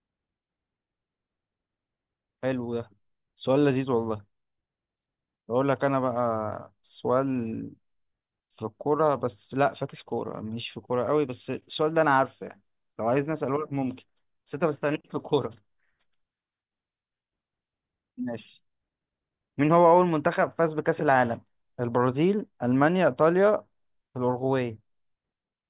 حلو ده سؤال لذيذ والله بقول لك انا بقى سؤال في الكورة بس لا فاكس كورة مش في كورة قوي بس السؤال ده انا عارفه يعني لو عايز اساله لك ممكن بس انت ما تستعنيش في الكورة ماشي مين هو اول منتخب فاز بكأس العالم البرازيل المانيا ايطاليا الاورجواي